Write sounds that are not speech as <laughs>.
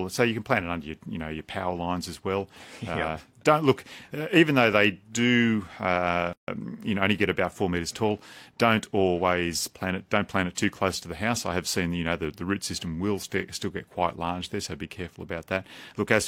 So you can plant it under your, you know, your power lines as well. <laughs> Yeah. Uh, don't look, uh, even though they do, uh, you know, only get about four meters tall, don't always plant it. Don't plant it too close to the house. I have seen, you know, the, the root system will st- still get quite large there, so be careful about that. Look, as